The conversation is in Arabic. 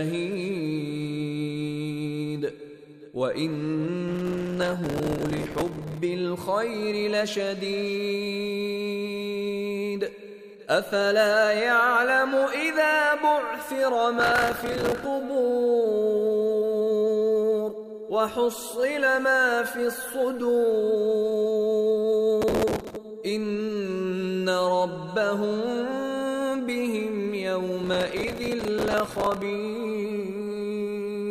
لشهيد وانه لحب الخير لشديد افلا يعلم اذا بعثر ما في القبور وحصل ما في الصدور ان ربهم بهم يومئذ لخبير